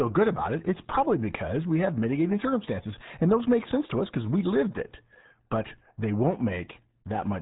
good about it, it's probably because we have mitigating circumstances. And those make sense to us because we lived it. But they won't make that much